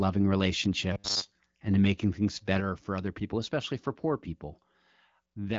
loving relationships and to making things better for other people, especially for poor people, that